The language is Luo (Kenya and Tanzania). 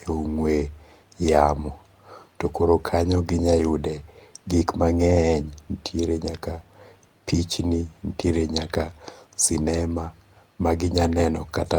ong'we yamo to koro kany ginyalo yude gik mange'ny nitiere nyaka pichni, nitiere nyaka sinema maginyalo neno kata